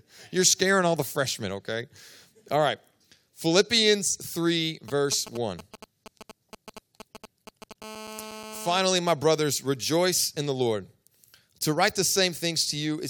You're scaring all the freshmen, okay? All right. Philippians 3, verse 1. Finally, my brothers, rejoice in the Lord. To write the same things to you is